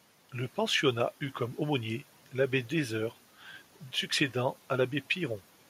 Le pensionnat eut comme aumônier l'abbé Desheures, succédant à l'abbé Piron.